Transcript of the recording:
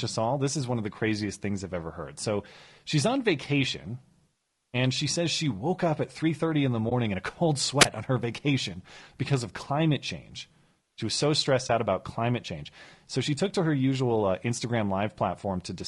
us all. This is one of the craziest things I've ever heard. So she's on vacation, and she says she woke up at 3:30 in the morning in a cold sweat on her vacation because of climate change. She was so stressed out about climate change, so she took to her usual uh, Instagram live platform to